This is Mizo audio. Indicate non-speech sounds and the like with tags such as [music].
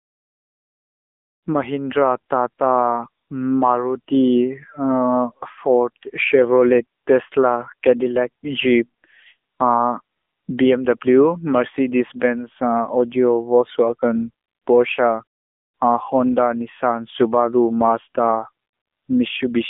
Mahindra, Tata, Maruti, [hesitation] Ford, Chevrolet, Tesla, Cadillac, Jeep, [hesitation] BMW, Mercedes-Benz, Audi, Volkswagen, Porsche, Honda, Nissan, Subaru, Mazda, Mitsubishi,